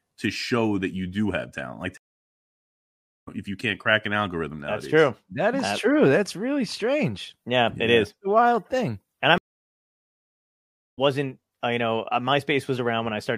to show that you do have talent. Like don't if you can't crack an algorithm now. That's true. That is that, true. That's really strange. Yeah, yeah. it is. wild thing. And I'm wasn't uh, you know, uh, MySpace was around when I started